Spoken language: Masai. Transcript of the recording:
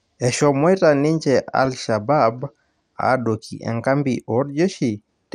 Eshomoita ninje alishabaab adoki enkapi orjeshi